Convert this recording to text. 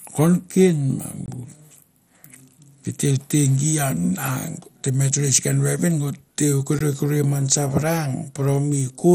konkein, ma bu ta ter te gie ian a te me tere si ken vevin gour tate kuirkuir man sar vanang, poro mi